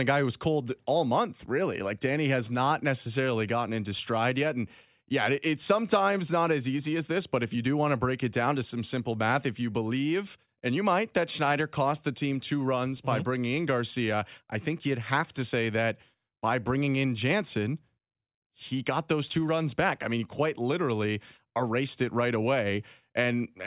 a guy who was cold all month. Really, like Danny has not necessarily gotten into stride yet, and. Yeah, it's sometimes not as easy as this, but if you do want to break it down to some simple math, if you believe and you might, that Schneider cost the team two runs by mm-hmm. bringing in Garcia. I think you'd have to say that by bringing in Jansen, he got those two runs back. I mean, quite literally erased it right away. And,